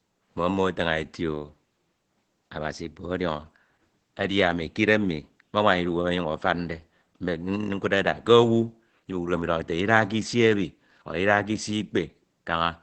me mmo afiñ eti o Abasi Ikpoñ ọdiọñọ edi ami k’idem mmi manwana nididu uwem ọnyuñ afande nuk nkudde tht ke owu ndidu uwem ọdohode ete dida kisi ebi ọ ldida kisi Ikpe kaña